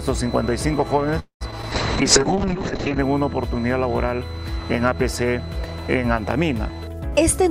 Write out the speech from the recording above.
estos 55 jóvenes, y segundo, que tienen una oportunidad laboral en APC en Antamina. Este